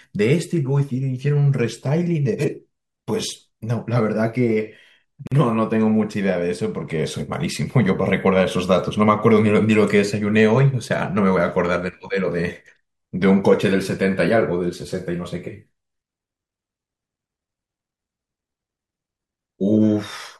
de este y luego hicieron hicieron un restyling de... Pues no, la verdad que no, no tengo mucha idea de eso porque soy malísimo yo para recordar esos datos. No me acuerdo ni lo, ni lo que desayuné hoy, o sea, no me voy a acordar del modelo de, de un coche del 70 y algo, del 60 y no sé qué. Uf,